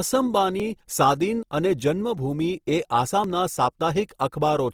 અસમ બાની', 'સાદીન' અને 'જન્મભૂમિ' એ આસામના સાપ્તાહિક અખબારો